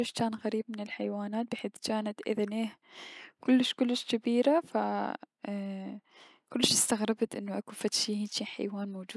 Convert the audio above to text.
غريب من الحيوانات بحيث اذنيه جانت كلش جبيرة و كلش استغربت انو اكو فد شي هيجي حيوان موجود.